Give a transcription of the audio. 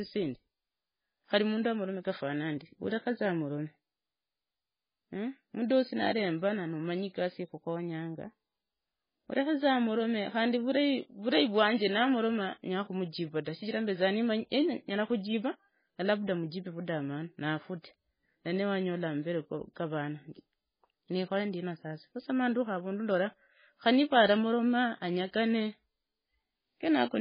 igozi nda khua na yakhavira nda ula yani ndaula yani ni kama yani ya khunzigiritsa misigo ndaula yani anzikiziri misigo kabisa kabisa ndave odaa soma daa saa ndii teva sasa insi ni nziena sasa kharinyore igasi yii khora khari niva ni shirinji shirini khuidikhu ndalla ole yani maisha